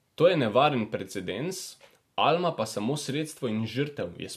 To je nevaren precedens, Alma pa samo sredstvo in žrtev, je